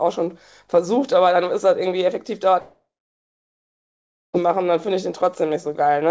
auch schon versucht, aber dann ist das irgendwie effektiv, dauert zu machen, dann finde ich den trotzdem nicht so geil,